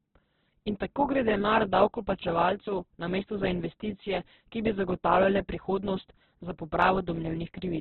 In tako gre denar davkoplačevalcev namesto za investicije, ki bi zagotavljale prihodnost, za popravo domnevnih krivic.